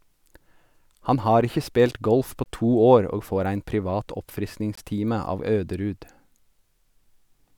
Han har ikkje spelt golf på to år, og får ein privat oppfriskingstime av Øderud.